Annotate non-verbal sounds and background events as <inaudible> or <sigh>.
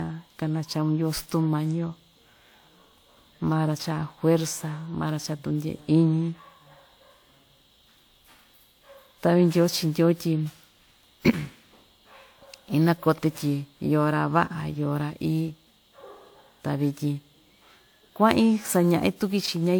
kanachaun ndyoo sutumañi‑yo maa‑ra cha'a juerza, maa‑ra cha'a tundyee iñi ta'vi ndyoo chi ndyoo tyi <noise> inakote tyi iyo ra‑va'a iyo ra‑ií ta vityin kua'in saña'i tuki chii